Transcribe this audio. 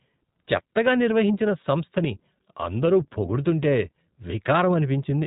చెత్తగా నిర్వహించిన సంస్థని అందరు పొగుడుతుంటే వికారం అనిపించింది.